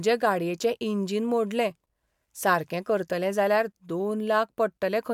म्हजे गाडयेचें इंजिन मोडलें. सारकें करतले जाल्यार दोन लाख पडटले